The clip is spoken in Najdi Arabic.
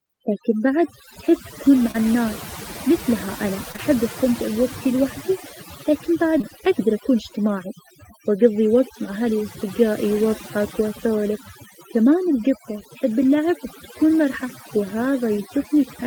لكن بعد تحب تكون مع الناس, مثلها أنا, أحب أستمتع بوقتي لوحدي, لكن بعد أقدر أكون اجتماعي, وأقضي وقت مع اهلي وأصدجائي واضحك واسولف, كمان الجطة تحب اللعب وتكون مرحة, وهذا يصفني